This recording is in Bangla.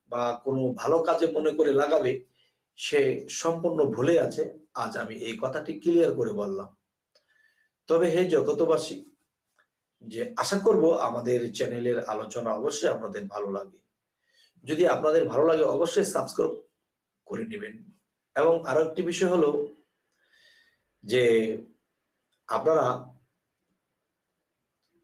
বা কোনো ভালো কাজে মনে করে লাগাবে সে সম্পূর্ণ ভুলে আছে আজ আমি এই কথাটি ক্লিয়ার করে বললাম তবে হে জগতবাসী যে আশা করব আমাদের চ্যানেলের আলোচনা অবশ্যই আপনাদের ভালো লাগে যদি আপনাদের ভালো লাগে অবশ্যই সাবস্ক্রাইব করে নেবেন এবং আরও একটি বিষয় হলো যে আপনারা